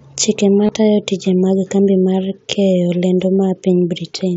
chike ma tayo tije mag kambi mar keyo lendo ma piny Britain